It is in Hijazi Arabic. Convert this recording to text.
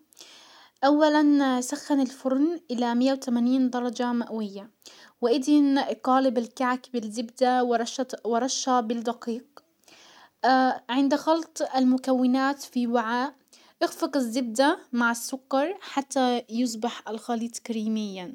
اولا سخن الفرن الى مية وتمانين درجة مئوية وادهن قالب الكعك بالزبدة ورشة ورشة بالدقيق، عند خلط المكونات في وعاء اخفق الزبدة مع السكر حتى يصبح الخليط كريميا،